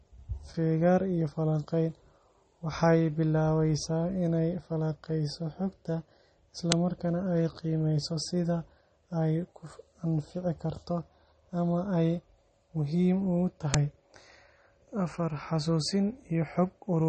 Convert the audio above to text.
Feegaar iyo Falanqeyn Waxay bilaabaysaa inay falanqeyso xogta, isla markaana ay qiimeyso sida ay kuu anfici karto ama ay muhiim ugu tahay. Xusuusin iyo Xog